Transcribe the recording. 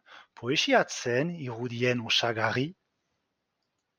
poesia zen irudien osagarri?